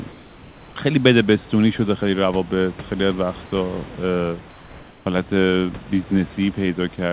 خیلی بده بستونی شده خیلی روابط خیلی وقتا حالت بیزنسی پیدا